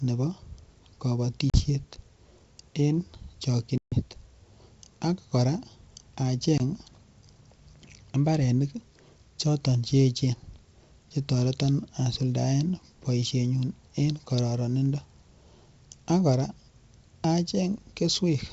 nebo kabatisiet en chokyinet ak kora acheng mbarenik choton che echen Che toreton asuldaen boisienyun en kararanindo ak kora acheng keswek